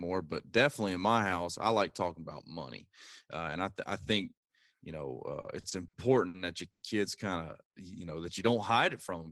But definitely in my house, I like talking about money, uh, and I th- I think you know uh, it's important that your kids kind of you know that you don't hide it from them